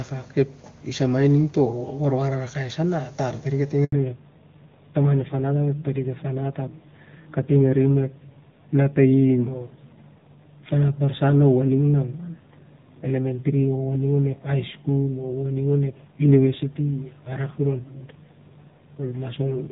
iakak ira ma ining toh warwar rarakai sama ra rak al tar tari arin ep taman ep farat ap ep tandit ep farat ap kating arim ep nata in o found barsau na i aning onep elementary o i aning highs school o i aning onep university a rak sur ol